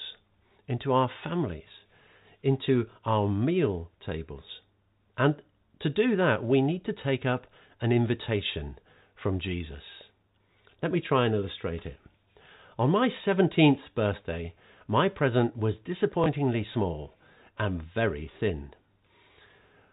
into our families, into our meal tables. And to do that, we need to take up an invitation from Jesus. Let me try and illustrate it. On my 17th birthday, my present was disappointingly small and very thin.